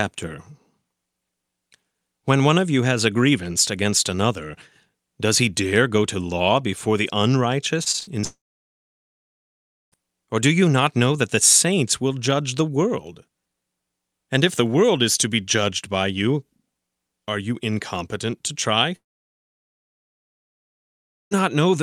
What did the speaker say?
chapter. When one of you has a grievance against another, does he dare go to law before the unrighteous instead Or do you not know that the saints will judge the world? And if the world is to be judged by you, are you incompetent to try not know